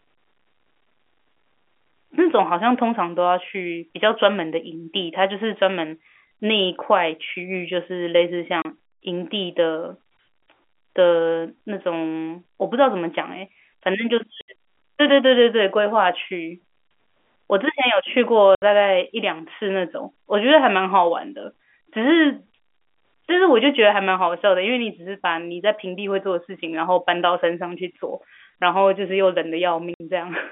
那种好像通常都要去比较专门的营地，它就是专门那一块区域，就是类似像营地的的那种，我不知道怎么讲诶、反正就是对对对对对，规划区。我之前有去过大概一两次那种，我觉得还蛮好玩的。只是，但是我就觉得还蛮好笑的，因为你只是把你在平地会做的事情，然后搬到山上去做，然后就是又冷的要命这样。